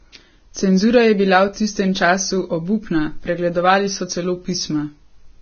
Cenzura je bila v tistem času obupna, pregledovali so celo pisma.